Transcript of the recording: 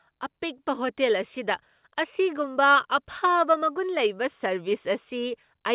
ꯑꯄꯤꯛꯄ ꯍꯣꯇꯦꯜ ꯑꯁꯤꯗ ꯑꯁꯤꯒꯨꯝꯕ ꯑꯐꯕ ꯃꯒꯨꯟ ꯂꯩꯕ ꯁꯔꯕꯤꯁ ꯑꯁꯤ